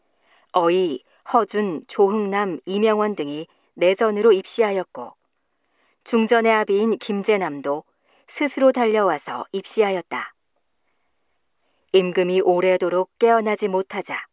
어이 허준 조흥남 이명원 등이 내전으로 입시하였고 중전의 아비인 김재남도 스스로 달려와서 입시하였다. 임금이 오래도록 깨어나지 못하자